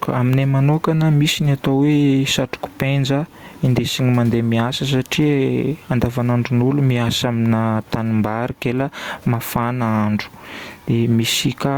Aminay manokagna, misy ny atao hoe satroko penja indesigna mandeha miasa satria andavanandron'olo miasa amina tanimbary kela mafana andro. Misy